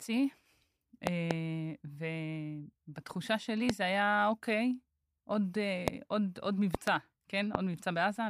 אה, ובתחושה שלי זה היה, אוקיי, עוד, אה, עוד, עוד מבצע, כן? עוד מבצע בעזה,